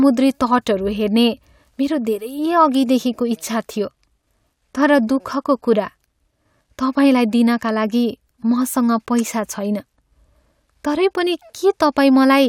समुद्री तटहरू हेर्ने मेरो धेरै अघिदेखिको इच्छा थियो, तर दुःखको कुरा, तपाईँलाई दिनका लागि मसँग पैसा छैन। तरै पनि के तपाईँ मलाई